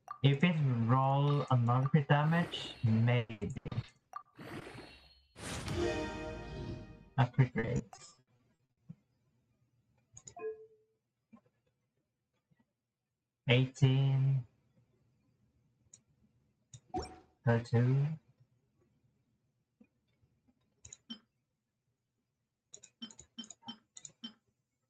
If it roll another damage, maybe. Upgrade. crit rate. Eighteen. Thirty-two.